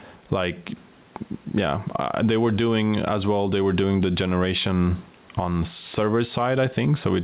like yeah uh, they were doing as well they were doing the generation on server side I think so it